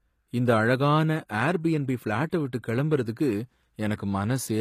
இந்த அழகான ஏர்பிஎன்பி ஃபிளாட்டை விட்டு கிளம்புறதுக்கு எனக்கு மனசே